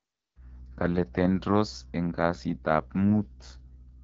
kale Tendros en kaasit-aap muut